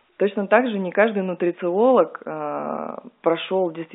Точно так же не каждый нутрициолог э, прошел